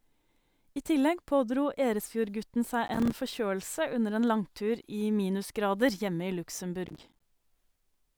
I tillegg pådro Eresfjord-gutten seg en forkjølelse under en langtur i minusgrader hjemme i Luxembourg.